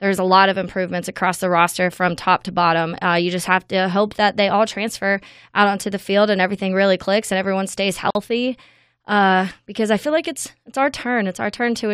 there's a lot of improvements across the roster from top to bottom. Uh, you just have to hope that they all transfer out onto the field and everything really clicks and everyone stays healthy. Uh, because I feel like it's it's our turn. It's our turn to